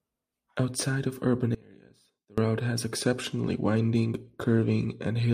Outside of urban areas the route has exceptionally winding, curving and